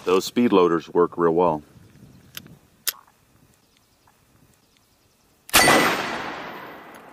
Those speed loaders work real well.